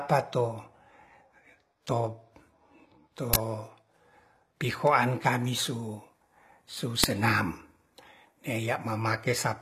to to pihoan kami su su senam ya mamake